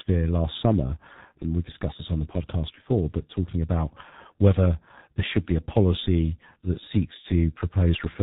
sphere last summer. And we've discussed this on the podcast before, but talking about whether there should be a policy that seeks to propose